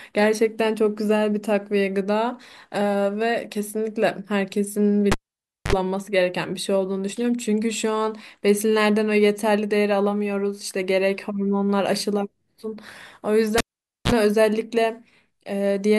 Gerçekten çok güzel bir takviye gıda Ee, ve kesinlikle herkesin kullanması gereken bir şey olduğunu düşünüyorum. Çünkü şu an besinlerden o yeterli değeri alamıyoruz. İşte gerek hormonlar, aşılar olsun. O yüzden özellikle e, diyet